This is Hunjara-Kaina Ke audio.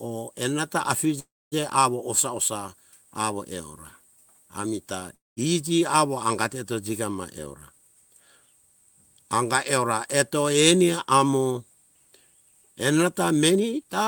or enana ta afije awo osa - osa awo eora amita iji awo angateto jigama eora anga eora eto eni amo enana ta meni ta